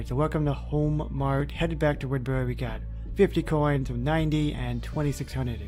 so welcome to Home Mart. Headed back to Woodbury. We got 50 coins, 90 and 2600